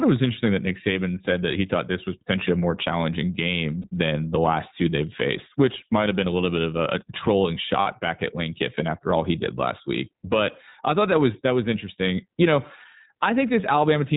it was interesting that Nick Saban said that he thought this was potentially a more challenging game than the last two they've faced, which might have been a little bit of a, trolling shot back at Lane Kiffin after all he did last week. But I thought that was that was interesting. You know, I think this Alabama team